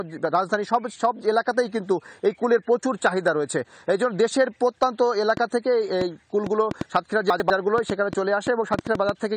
রাজধানী সব সব এলাকাতেই কিন্তু এই কুলের প্রচুর চাহিদা রয়েছে এই জন্য দেশের প্রত্যন্ত এলাকা থেকে এই কুলগুলো সাতক্ষীরার যে বাজারগুলো সেখানে চলে আসে এবং সাতক্ষীরা বাজার থেকে